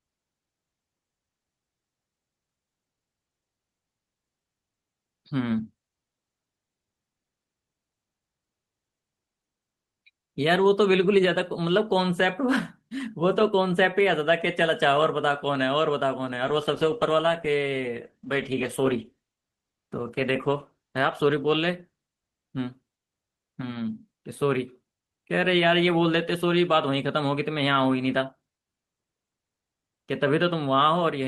हम्म यार वो तो बिल्कुल ही ज्यादा मतलब कॉन्सेप्ट वो तो कॉन्सेप्ट ही आता था कि चल अच्छा और बता कौन है और बता कौन है और वो सबसे ऊपर वाला के भाई ठीक है सॉरी तो के देखो है आप सॉरी बोल ले हम्म हम्म कि सॉरी कह रहे यार ये बोल देते सॉरी बात वहीं खत्म होगी तो मैं यहाँ हूँ ही नहीं था कि तभी तो तुम वहां हो और ये